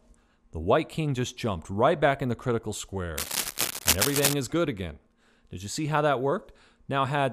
The white king just jumped right back in the critical squares, and everything is good again. Did you see how that worked? Now, had